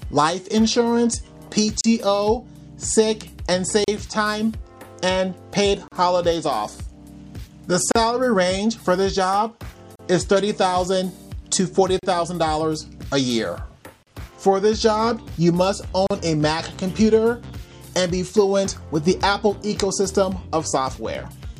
life insurance, PTO, sick and safe time, and paid holidays off. The salary range for this job is $30,000 to $40,000 a year. For this job, you must own a Mac computer and be fluent with the Apple ecosystem of software.